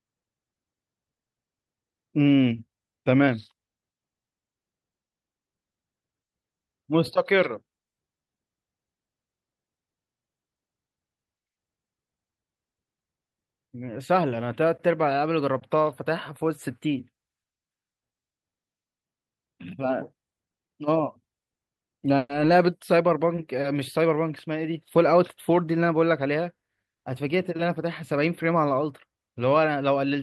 امم تمام مستقرة سهلة أنا تلات أرباع الألعاب اللي جربتها فاتحها فوق الستين ف... اه يعني أنا لعبة سايبر بانك آه، مش سايبر بانك اسمها إيه دي فول أوت 4 دي اللي أنا بقول لك عليها اتفاجئت إن أنا فاتحها 70 فريم على الألترا اللي هو أنا لو قللتها